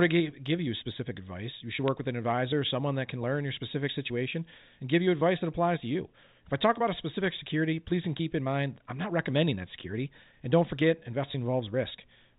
order to give you specific advice, you should work with an advisor or someone that can learn your specific situation and give you advice that applies to you. If I talk about a specific security, please keep in mind I'm not recommending that security. And don't forget, investing involves risk.